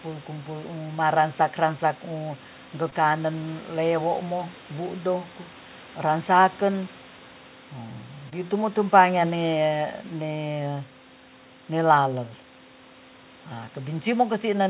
kumpul-kumpul marangsak-rangsak u gekanen lewomo bu'do rangsaken ditumo tumpangen ne-nelalo a kebencimo kesinane